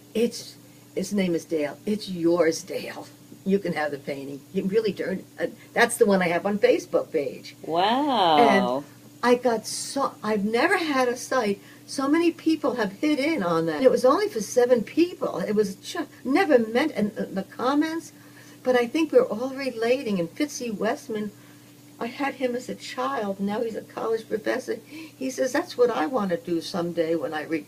it's his name is Dale. It's yours, Dale. You can have the painting. You really turned. Uh, that's the one I have on Facebook page. Wow. And I got so. I've never had a site. So many people have hit in on that, and it was only for seven people. It was just, never meant. And uh, the comments, but I think we're all relating. And Fitzy Westman I had him as a child. Now he's a college professor. He says that's what I want to do someday when I